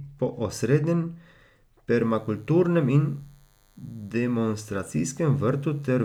po osrednjem, permakulturnem in demonstracijskem vrtu ter